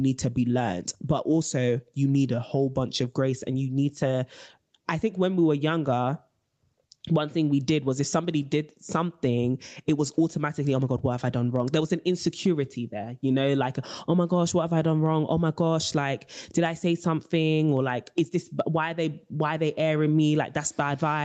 need to be learned, but also you need a whole bunch of grace and you need to. I think when we were younger, one thing we did was if somebody did something, it was automatically, oh my God, what have I done wrong? There was an insecurity there, you know, like, oh my gosh, what have I done wrong? Oh my gosh, like, did I say something? Or like, is this why are they why are they airing me? Like that's bad vibes.